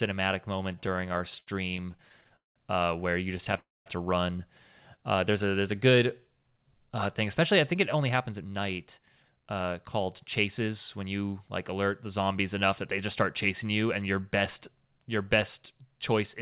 cinematic moment during our stream uh, where you just have to run. Uh, there's a there's a good uh, thing, especially I think it only happens at night. Uh, called chases when you like alert the zombies enough that they just start chasing you, and your best your best choice is